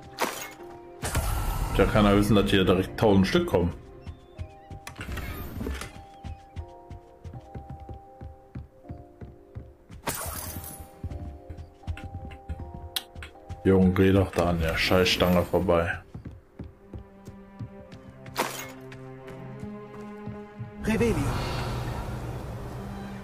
Ja, keiner wissen, dass hier direkt 1000 Stück kommen. Junge, geh doch da an der Scheißstange vorbei. Revelio.